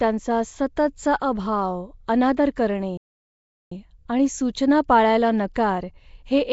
त्यांचा सततचा अभाव, अनादर करणे आणि सूचना पाळायला नकार हे